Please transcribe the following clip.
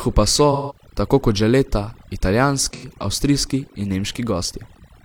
pa so, tako kot že leta, italijanski, avstrijski in nemški gostje.